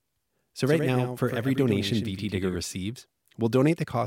So, right now, for every donation VT Digger receives, we'll donate the cost